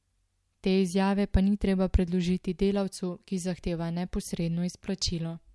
Te izjave pa ni treba predložiti delavcu, ki zahteva neposredno izplačilo.